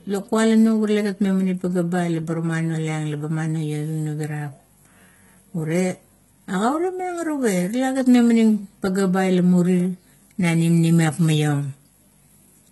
kualanung eba rale gat memaning pagea lebar manolang lama no iovang nuvaraf, ure a gaure meng ara oii, tagagat me maning pagea ba ila muri, na ninimiap ma iong,